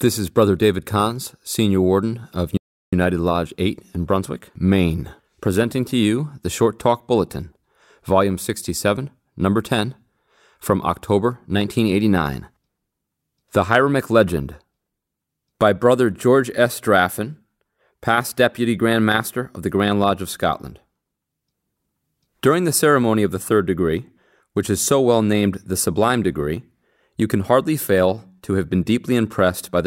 This is Brother David Kahns, Senior Warden of United Lodge 8 in Brunswick, Maine, presenting to you the Short Talk Bulletin, Volume 67, Number 10, from October 1989. The Hiramic Legend by Brother George S. Draffen, past Deputy Grand Master of the Grand Lodge of Scotland. During the ceremony of the Third Degree, which is so well named the Sublime Degree, you can hardly fail to have been deeply impressed by the